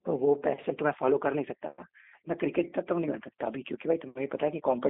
तो वो पैशन तो मैं फॉलो कर नहीं सकता मैं क्रिकेटर तो नहीं बन सकता अभी क्योंकि भाई तुम्हें पता है कि कंपटीशन